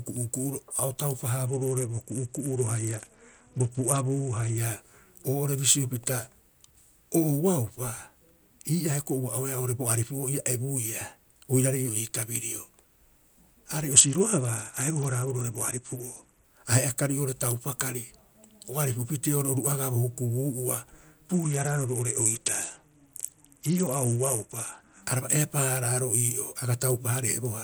ku'uku'uro a oira taupa- haaboroo oo'ore bo ku'uku'uro haia bo pu'abuu haia oo'ore bisio pita o ouaupa, ii'aa hioko'i ua'oeaa oo'ore bo aripu'oo ia ebuiia oiraarei ii'oo ii tabirio. Aarei o siroabaa a ebu- haraaboroo oo'ore bo aripu'oo. Ahe'a kari oo'ore taupa kari o aripu pitee oo'ore bo hukubuu'ua puuriaraaro roo'ore oitaa. Ii'oo a ouaupa, araba eapaa- haaraaroo ii'oo aga taupa- hareebohara.